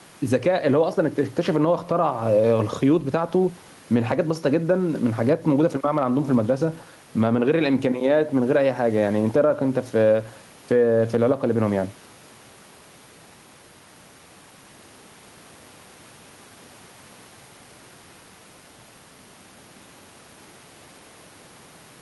الذكاء اللي هو أصلا اكتشف إن هو اخترع آه، الخيوط بتاعته من حاجات بسيطة جدا من حاجات موجودة في المعمل عندهم في المدرسة ما من غير الإمكانيات من غير أي حاجة يعني أنت رأيك أنت في في في العلاقة اللي بينهم